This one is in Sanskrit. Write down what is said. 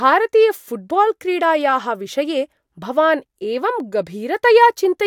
भारतीयफ़ुट्बाल्क्रीडायाः विषये भवान् एवं गभीरतया